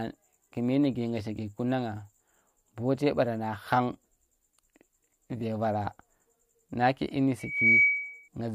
kume nuge nga shigaki ku nang nga bote ɓaran na khang nu ve vara nake dyi nu saki nga